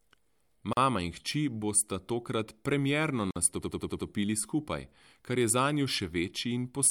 Mama in hči bosta tokrat premierno nastopili skupaj, kar je zanju še večji in